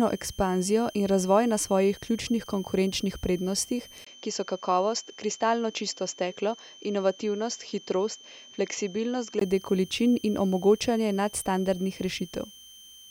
ekspanzijo in razvoj na svojih ključnih konkurenčnih prednostih, ki so kakovost, kristalno čisto steklo, inovativnost, hitrost, fleksibilnost glede količin in omogočanje nadstandardnih rešitev.